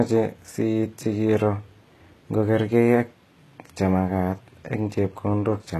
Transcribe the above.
siityi kiro ngokokergei ak chemagat eg chepkondok